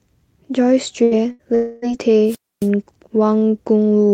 Joyce Jue Leslie Tay and Wang Gungwu